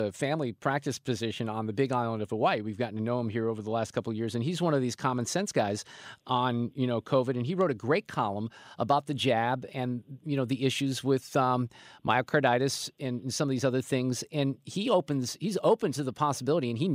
a family practice physician on the Big Island of Hawaii. We've gotten to know him here over the last couple of years, and he's one of these common sense guys on you know COVID. And he wrote a great column about the jab and you know the issues with um, myocarditis and, some of these other things. And he opens he's open to the possibility, and he